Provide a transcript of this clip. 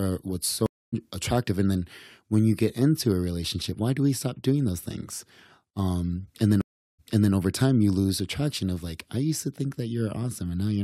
are what's so attractive. And then when you get into a relationship, why do we stop doing those things? Um, and then over time, you lose attraction of like, I used to think that you're awesome, and now you're